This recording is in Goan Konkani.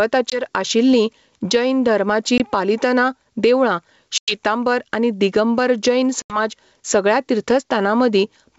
पर्वताचेर आशिल्लीं जैन धर्माचीं पालितना देवळां श्वेतांबर आनी दिगंबर जैन समाज सगळ्या तीर्थस्थानांमदीं